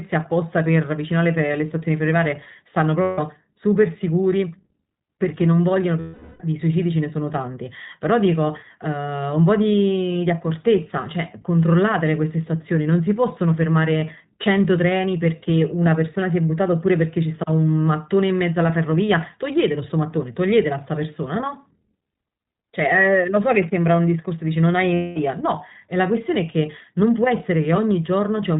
apposta per vicino alle, fe- alle stazioni ferroviarie, stanno proprio super sicuri perché non vogliono, di suicidi ce ne sono tanti. Però dico, eh, un po' di, di accortezza, cioè controllatele queste stazioni, non si possono fermare 100 treni perché una persona si è buttata oppure perché ci sta un mattone in mezzo alla ferrovia, toglietelo sto mattone, toglietela a sta persona, no? Cioè, eh, lo so che sembra un discorso, dici non hai empatia. No, e la questione è che non può essere che ogni giorno c'è un